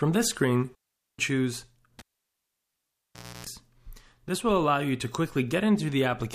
From this screen, choose This will allow you to quickly get into the